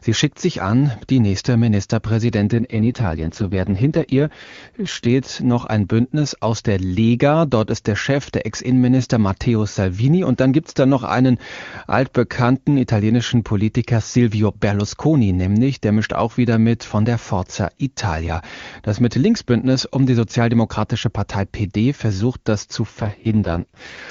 Sie schickt sich an, die nächste Ministerpräsidentin in Italien zu werden. Hinter ihr steht noch ein Bündnis aus der Lega. Dort ist der Chef, der Ex-Innenminister Matteo Salvini. Und dann gibt's da noch einen altbekannten italienischen Politiker Silvio Berlusconi, nämlich der mischt auch wieder mit von der Forza Italia. Das Mitte-Links-Bündnis um die Sozialdemokratische Partei PD versucht das zu verhindern.